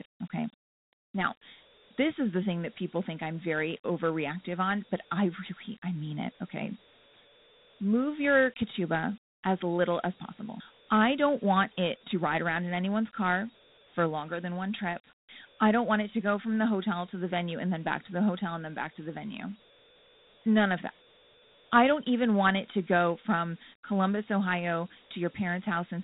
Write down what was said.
Okay. Now, this is the thing that people think I'm very overreactive on, but I really, I mean it. Okay. Move your ketubah as little as possible. I don't want it to ride around in anyone's car for longer than one trip. I don't want it to go from the hotel to the venue and then back to the hotel and then back to the venue. None of that. I don't even want it to go from Columbus, Ohio to your parents' house in